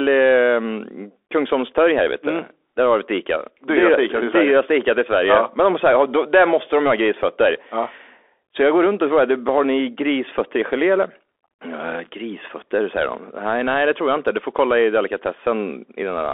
eh, Kungsholmstorg här, vet du. Mm. Där har vi ett Ica. Dyraste Ica i Sverige. Dyraste Ica till Sverige. Ja. Men de, så här, där måste de ha grisfötter. Ja. Så jag går runt och frågar, har ni grisfötter i gelé eller? grisfötter, säger de. Nej, nej, det tror jag inte. Du får kolla i delikatessen. I den där,